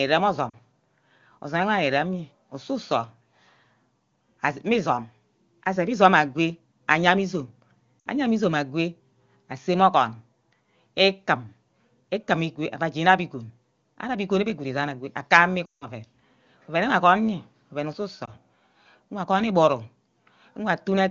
reme asume, osume wor ari nirem osusor asep izum, asep izum agwe ayame-izome ayeme izome agwe, aseme orgon ikum ikum egwe abbe je inap egon, anap egon egwe akame igwon oven, oven wor agwon nye ke orsu-sor, nga gwon iburu, nga atune